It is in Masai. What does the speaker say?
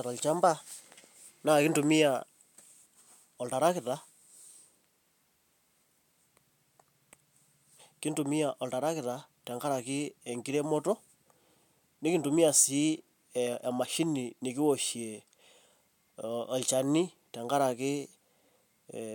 tolchamba, na kintumia oltarakita, kintumia oltarakita tenkaraki enkiremoto, nikintumia si emashini nikiwoshie olchani tenkaraki